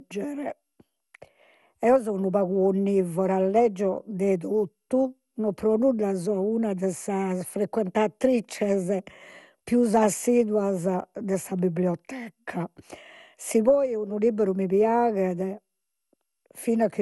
leggere, eo so unu pagu onnivora, leggio de totu, non pro nudda so una de sas frequentatrices pius assiduas de sa bibblioteca, si poi unu libberu mi piaghet fin'a chi